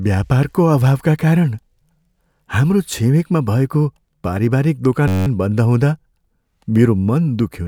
व्यापारको अभावका कारण हाम्रो छिमेकमा भएको पारिवारिक दोकान बन्द हुँदा मेरो मन दुख्यो